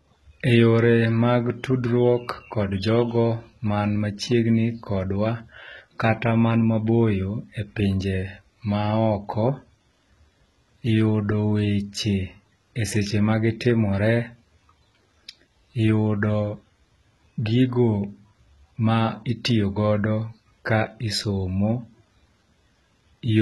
Eyore mag tudruok kod jogo man machiegni kodwa kata man maboyo epinje ma oko, yudo weche eseche magi timore. Yudo gigo ma itiyo godo ka isomo,